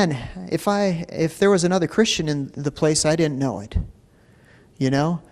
if I if there was another Christian in the place, I didn't know it. You know,